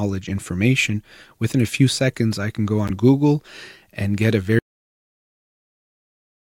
knowledge, information, within a few seconds, I can go on Google and get a very